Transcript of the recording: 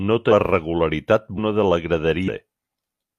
no la regularitat monòtona de la graderia